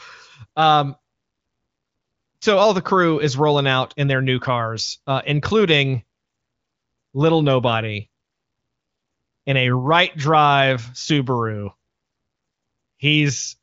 um, so all the crew is rolling out in their new cars, uh, including Little Nobody in a right drive Subaru. He's